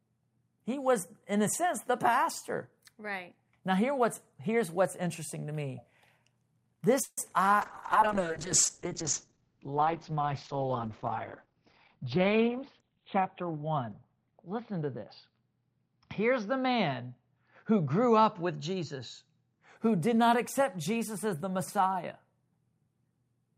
He was, in a sense, the pastor. Right. Now here what's here's what's interesting to me. This I I don't know, it just it just lights my soul on fire. James chapter 1. Listen to this. Here's the man who grew up with Jesus, who did not accept Jesus as the Messiah.